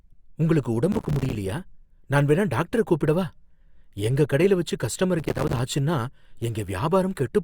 உங்களுக்கு உடம்புக்கு முடியலயா, நான் வேணா டாக்டர கூப்பிடவா? எங்க கடைல வச்சு கஸ்டமர்ஸுக்கு ஏதாவது ஆச்சுன்னா எங்க வியாபாரம் கெட்டுப்